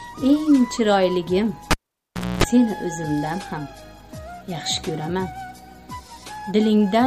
eng chiroyligim seni o'zimdan ham yaxshi ko'raman dilingdan